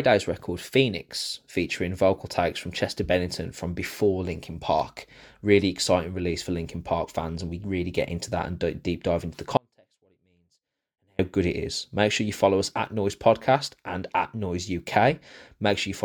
Daze record Phoenix, featuring vocal takes from Chester Bennington from before Linkin Park. Really exciting release for Linkin Park fans, and we really get into that and d- deep dive into the good it is. Make sure you follow us at Noise Podcast and at Noise UK. Make sure you